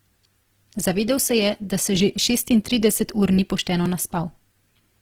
Zavedel se je, da se že šestintrideset ur ni pošteno naspal.